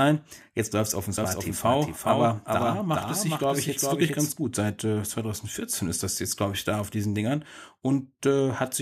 Nein, jetzt läuft's auf dem Smart TV, aber da macht es sich, glaube ich, jetzt wirklich ganz gut. Seit äh, 2014 ist das jetzt, glaube ich, da auf diesen Dingern und äh, hat